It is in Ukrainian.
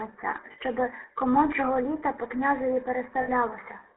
щоби комождого літа по князеві переставлялося.